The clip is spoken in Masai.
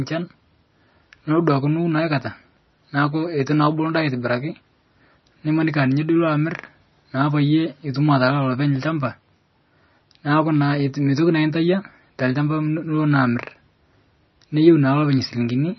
nchan nulo duake niun aikata naaku etu naa eku naa atibiraki nimaniki aku ninye duo amir peyie itum atalaa lopeny lshamba naaku meitoki naa intayia telshamba nilo naa amir niyeu naa lopeny silingini